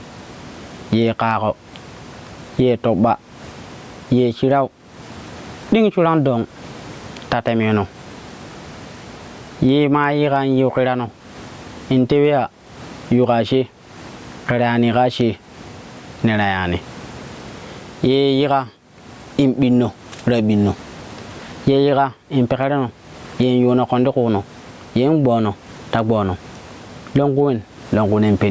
Ye ƙaaƙo ye toɓɓa ye shurau ding shuran dong ta temyono yee maa yika in yiu kirano in teui ya yu kaa shee ke ta yaanii ka shee ne ta yani, yikan in ɓitno ta ɓitno ye yika in peekro no yen yuno kon ti kuuno yen gbone ta gbone longku ulen longku nen peni.